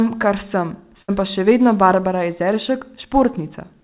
kar sem, sem pa še vedno Barbara Jezeršek, športnica.